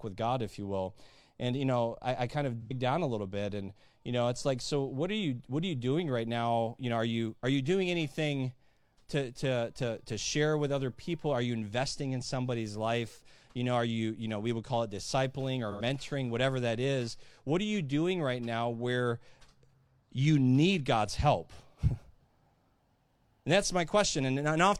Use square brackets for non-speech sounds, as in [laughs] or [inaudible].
with God, if you will, and you know I, I, kind of dig down a little bit and you know it's like so what are you what are you doing right now you know are you are you doing anything to to to, to share with other people are you investing in somebody's life you know, are you, you know, we would call it discipling or mentoring, whatever that is. What are you doing right now where you need God's help? and [laughs] that's my question. And, and